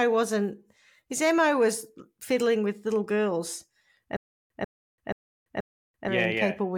wasn't his mo was fiddling with little girls and yeah, yeah. people with